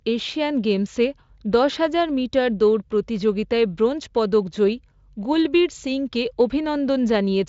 Asian গেমসে দশহাজার metre দৌড় প্রতিযোগিতায় ব্রোঞ্জ পদক জয়ী গুলবীর সিংকে অভিনন্দন জানিয়েছেন।